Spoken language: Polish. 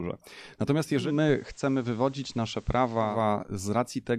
duże. Natomiast jeżeli my chcemy wywodzić nasze prawa z racji tego,